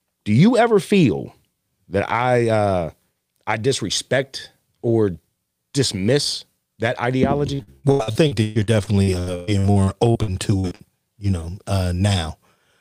Do you ever feel that I uh, I disrespect or dismiss that ideology? Well, I think that you're definitely uh, being more open to it, you know, uh, now.